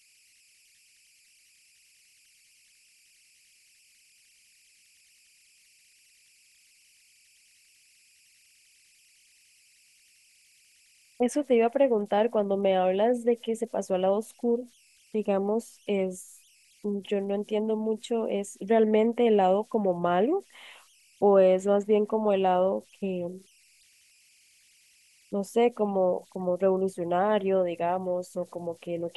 Eso te iba a preguntar cuando me hablas de que se pasó al lado oscuro, digamos, es, mm, yo no entiendo mucho, ¿es realmente el lado como malo o es más bien como el lado que no sé, como, como revolucionario, digamos, o como que no